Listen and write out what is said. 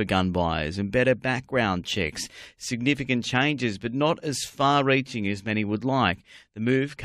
gun buyers and better background checks. Significant changes, but not as far reaching as many would like. The move